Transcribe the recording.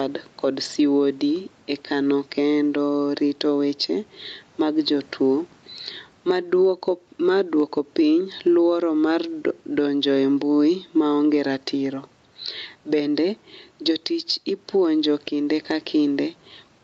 kod siwodi ekano kendo rito weche mad jotuo, maduoko maduoko piny luoro mar donjo e mbui maonge ratiro. Bende jotich ipuonjo kinde ka kinde